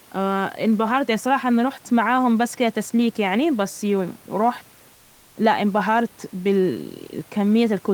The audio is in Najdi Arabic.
انبهرت الصراحة، أنا رحت معاهم، بس كده كتسليك يعني، بس يوم رحت لا انبهرت بكمية